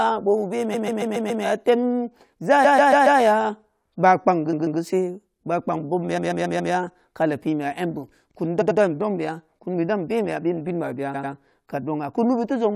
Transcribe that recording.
bobe bein beya temu jaya baah kpang geu she baah kpang bobm beya kali pimbeya embe kun dan dom beya kunbeud dan be meya bid binna beya kadwong’a kunmeu beud teu zpng